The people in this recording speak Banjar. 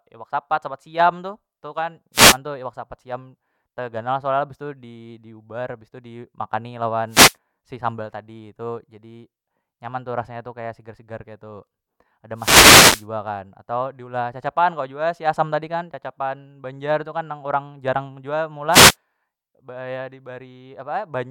iwak sapat- sapat siam tuh tau kan nyaman tu iwak sapat siam teganal soalnya bistu di- diubar bistu dimakani lawan si sambal tadi itu jadi nyaman tu rasanya tu kaya sigar- sigar keitu ada masam- masam nya jua kan atau diolah cacapan kawa jua si asam tadi kan cacapan banjar tu kan nang urang jarang jua meolah baya dibari apa